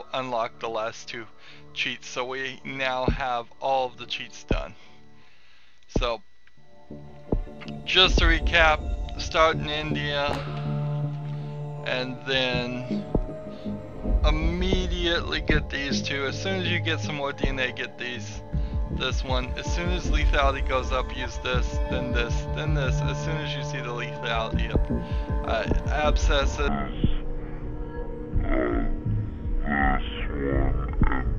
unlock the last two cheats, so we now have all of the cheats done. So, just to recap, start in India, and then immediately get these two. As soon as you get some more DNA, get these. This one. As soon as lethality goes up, use this, then this, then this. As soon as you see the lethality up, uh, abscesses, uh, this one, and